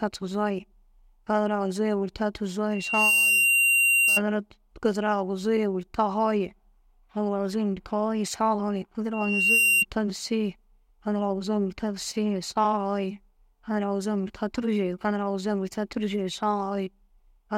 murta tuzoo ye kadara aguzuu murta tuzoo ye sa foo ye kadara aguzuu ye murta foo ye kadara murta foo ye saã foo ye kadara aguzuu murta disii ye kadara aguzuu murta disii ye saã foo ye kadara aguzuu ye murta tûrusuu ye kadara aguzuu ye murta tûrusuu ye saã foo ye